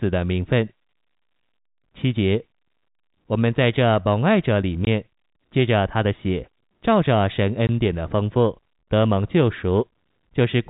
子的名分。七节，我们在这蒙爱者里面，接着他的血，照着神恩典的丰富得蒙救赎，就是